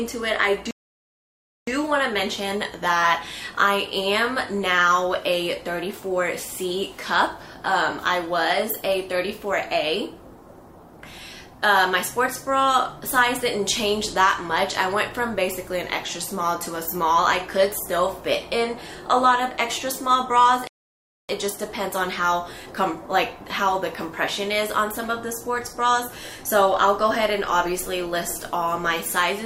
into it. I do want to mention that I am now a 34C cup. Um, I was a 34A uh, my sports bra size didn't change that much. I went from basically an extra small to a small. I could still fit in a lot of extra small bras. It just depends on how com like how the compression is on some of the sports bras. So I'll go ahead and obviously list all my sizes